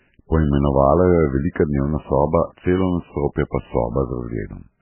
Poimenovala jo je Velika dnevna soba, celo nadstropje pa Soba z razgledom.